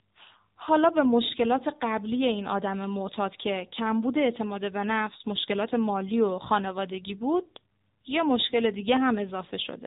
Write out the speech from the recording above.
حالا به مشکلات قبلی این آدم معتاد که کمبود اعتماد به نفس مشکلات مالی و خانوادگی بود یه مشکل دیگه هم اضافه شده